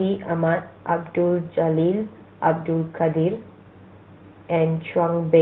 Ahmad Abdul Jalil Abdul Kadir and Chua